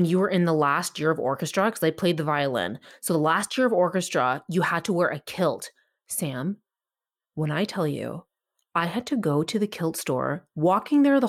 you were in the last year of orchestra, because they played the violin. So the last year of orchestra, you had to wear a kilt. Sam, when I tell you, I had to go to the kilt store, walking there the